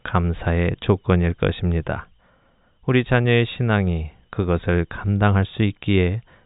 감사의 조건일 것입니다. 우리 자녀의 신앙이 그것을 감당할 수 있기에